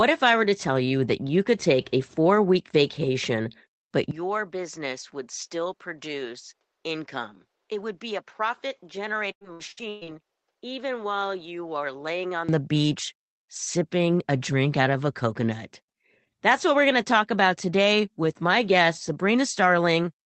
if I were to tell you that you could take a four week vacation, but your business would still produce income? It would be a profit generating machine even while you are laying on the beach sipping a drink out of a coconut. That's what we're going to talk about today with my guest, Sabrina Starling,